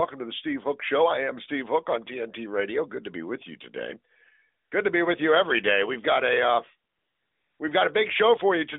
welcome to the Steve Hook Show. I am Steve Hook on TNT Radio. Good to be with you today. Good to be with you every day. We've got a uh, we've got a big show for you